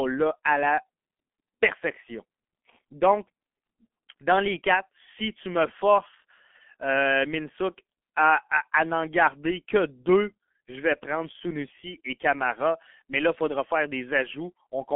rôle-là à la perfection. Donc, dans les quatre, si tu me forces euh, à, n'en garder que deux, je vais prendre Sunusi et Camara, mais là, il faudra faire des ajouts. On